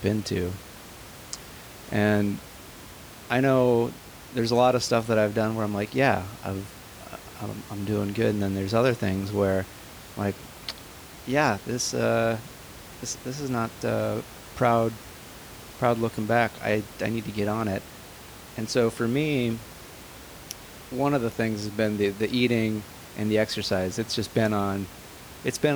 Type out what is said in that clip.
into? And I know there's a lot of stuff that I've done where I'm like, yeah, I've uh, I'm, I'm doing good, and then there's other things where I'm like, yeah, this uh this this is not uh, proud proud looking back. I I need to get on it, and so for me, one of the things has been the the eating and the exercise. It's just been on. It's been